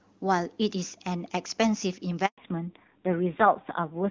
while it is an expensive investment the results are